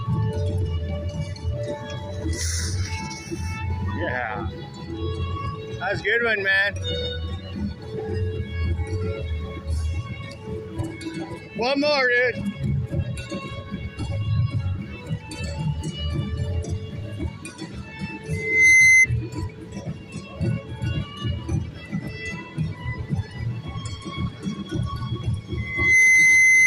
Yeah. That's a good one, man. One more, dude.